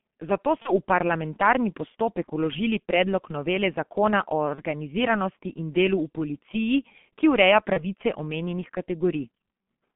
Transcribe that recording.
Zato so v parlamentarni postopek vložili predlog novele zakona o organiziranosti in delu v policiji, ki ureja pravice omenjenih kategorij.